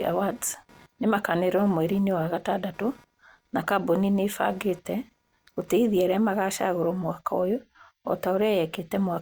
Awards nĩ makaanĩrĩrwo mweri-inĩ wa gatandatũ na kambũni ni ĩĩbangĩte gũtĩithia arĩa magacagũrwo mwaka ũyũ o ta ũrĩa ĩekĩte mwaka